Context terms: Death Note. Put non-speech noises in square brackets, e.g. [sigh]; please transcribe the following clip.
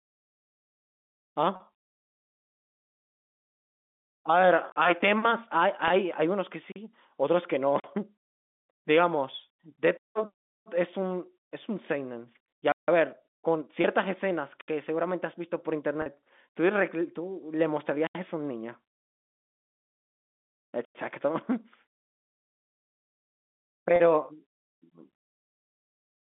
¿Ah? A ver, hay temas, hay, hay, hay unos que sí, otros que no. Digamos, Death Note es un, es un seinen. Y a ver, con ciertas escenas que seguramente has visto por internet, tú, le tú le mostrarías eso a un niño. Exacto. [laughs] Pero